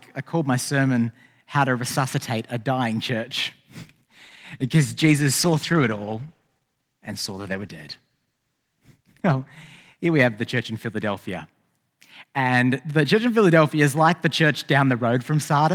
I called my sermon how to resuscitate a dying church because Jesus saw through it all and saw that they were dead. Well, here we have the church in Philadelphia. And the church in Philadelphia is like the church down the road from Sardis.